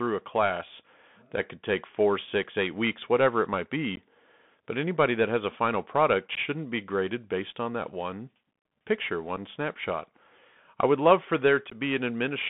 through a class that could take four six eight weeks whatever it might be but anybody that has a final product shouldn't be graded based on that one picture one snapshot I would love for there to be an